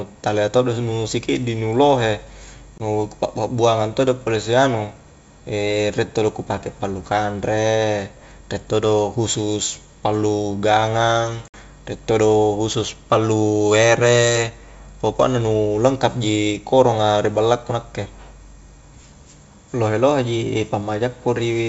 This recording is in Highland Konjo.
talia todo nu sikiddi, nu lohe nu ku pa'bua'-buangang todo pole sianu riek todo ku pake pallu kanre, riek todo husus pallu gangang, riek todo husus pallu ere pokokna nu lengkap ji koronga ri balla ku nakke lohe-lohe ji pammaja ku ri